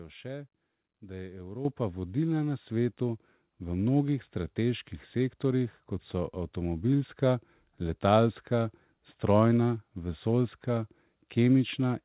še, da je Evropa vodilna na svetu v mnogih strateških sektorjih, kot so avtomobilska, letalska, strojna, vesoljska, kemična